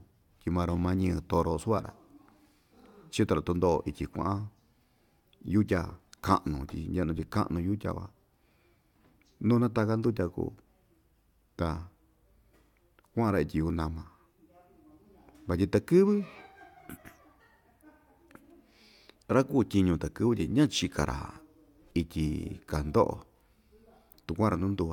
tyi maroma ñɨɨ toro suva'a‑ra chito‑ra tundo'o ityi kua'an yutya ka'nu tyi ka'nu yutya van nuu nataka ndutya kuu ta kua'an‑ra ityi yukunama vatyi takɨ́vɨ ra‑kuu tyiñu takɨ́vɨ tyi ñachika‑ra ityi kahndo'o tu kua'an‑ra nunduva